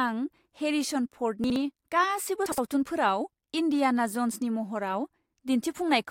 आं हेरिसन फ'र्डनि गासिबो सावथुनफोराव इन्डियाना ज'न्सनि महराव दिन्थिफुंनायखौ